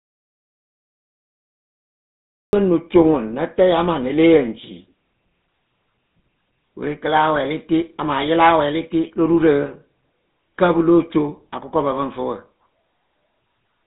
noco ŋwɨ nǝtǝyǝ amaa ne leeyǝ ŋ ci? we kɨ láa wɛlɩ tɩ amaa yɨ láa wɛlɩ tɩ lo ru rɨ kǝ pɨ lóo co akʊkɔpɨ pɨŋ fɨ wǝ.